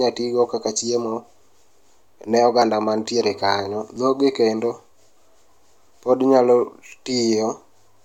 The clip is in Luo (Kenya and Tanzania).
inya tigo kaka chiemo ne oganda mantiere kanyo. Dhogi kendo pod nyalo tiyo